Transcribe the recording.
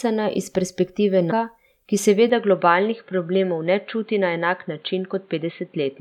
iz perspektive ki seveda globalnih problemov ne čuti na enak način kot petdesetletnik.